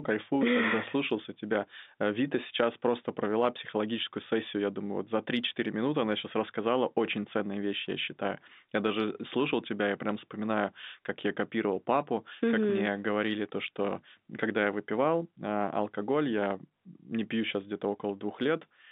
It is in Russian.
кайфую, так заслушался тебя. Э, Вита сейчас просто провела психологическую сессию, я думаю, вот за 3-4 минуты она сейчас рассказала очень ценные вещи, я считаю. Я даже слушал тебя, я прям вспоминаю, как я копировал папу, mm-hmm. как мне говорили то, что когда я выпивал э, алкоголь, я не пью сейчас где-то около двух лет,